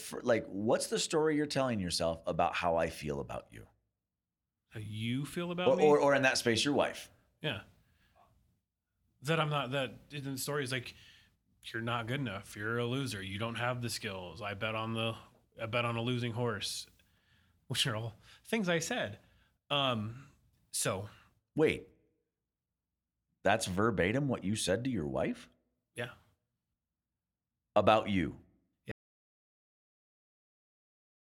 the like? What's the story you're telling yourself about how I feel about you? How you feel about or, me, or, or in that space, your wife? Yeah that I'm not that in the story is like you're not good enough. You're a loser. You don't have the skills. I bet on the I bet on a losing horse, which are all things I said. Um, so wait, that's verbatim what you said to your wife. Yeah. About you. Yeah.